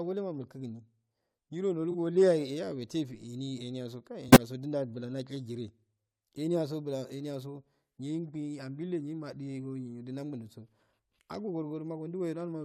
ngolema milkukuni niro ndu nileyeyeh wetehe wefo eni eniyaso kaji eniyaso du da buka ndgu jiza euyaso bulan eniyaso nyeh ngi ambiyye nyen madulre ndabukso agorgudoma gondugohema